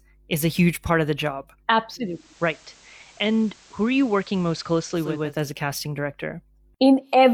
is a huge part of the job. Absolutely. Right. And who are you working most closely with as a casting director? In